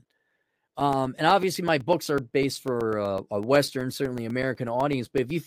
Um, and obviously, my books are based for uh, a Western, certainly American audience. But if you